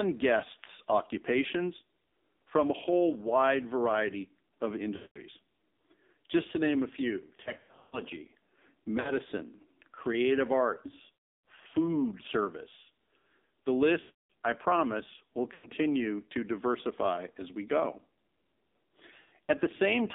guests' occupations from a whole wide variety of industries. Just to name a few technology, medicine, creative arts, food service. The list, I promise, will continue to diversify as we go. At the same